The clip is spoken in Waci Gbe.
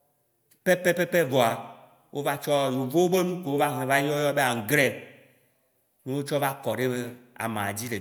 pɛpɛpɛpɛ voa, wo va tsɔ yovowo be nu ke wo va he va ye wo yɔ be angrai, wo tsɔ va kɔ ɖeme ama dzi le